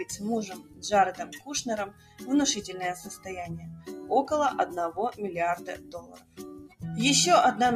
с мужем Джаредом Кушнером внушительное состояние – около 1 миллиарда долларов. Еще одна